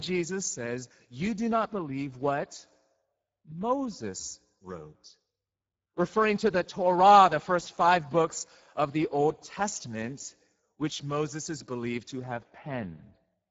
Jesus says, You do not believe what Moses wrote. Referring to the Torah, the first five books of the Old Testament, which Moses is believed to have penned.